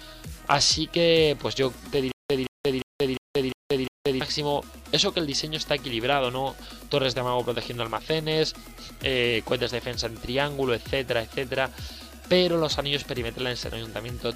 Así que pues yo te diría máximo. Eso que el diseño está equilibrado, ¿no? Torres de mago protegiendo almacenes, cuentas eh, cohetes de defensa en triángulo, etcétera, etcétera. Pero los anillos perimetrales en Ayuntamiento